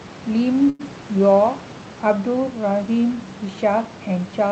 Lim Yau Abdul Rahim Ishak and